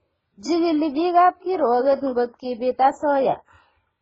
Jigili biikab kiruoget ngot kibiit asoya .